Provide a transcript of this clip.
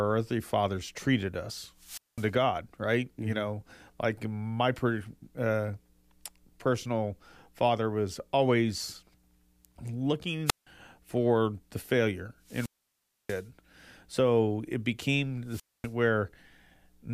our earthly fathers treated us God, right? Mm-hmm. You know, like my per, uh, personal father was always looking for the failure So it became where